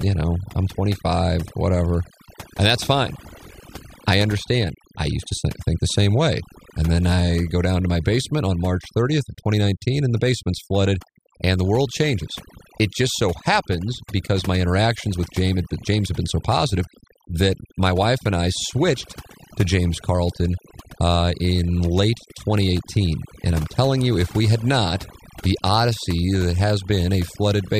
you know, I'm 25, whatever. And that's fine. I understand. I used to think the same way. And then I go down to my basement on March 30th of 2019 and the basement's flooded and the world changes. It just so happens because my interactions with James James have been so positive that my wife and I switched to James Carlton uh, in late 2018. And I'm telling you, if we had not, the odyssey that has been a flooded